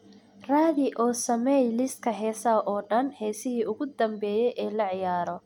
raadi oo samee liiska heesaha oo dhan heesihii ugu dambeeyay ee la ciyaaro